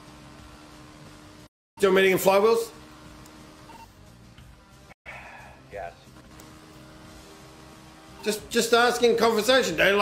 still meeting in flywheels? Just just asking conversation, dude.